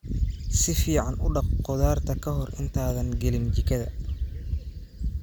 Si fiican u dhaq khudaarta ka hor intaadan gelin jikada.